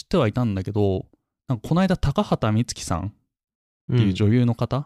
ってはいたんだけど、なんかこの間、高畑充希さんっていう女優の方